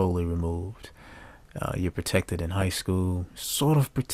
slowly removed. Uh, you're protected in high school, sort of